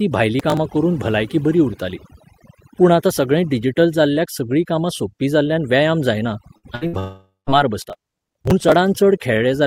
भायलीं कामां करून भलायकी बरी उरताली. पूण आता सगळें डिजिटल जाल्ल्याक सगळीं कामां सोंपी जाल्ल्यान व्यायाम जायना, आनी मार बसता. म्हूण चडान चड खेळ्ळे